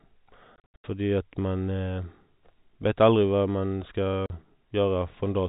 Fordi at man vet aldri hva man skal gjøre fra dag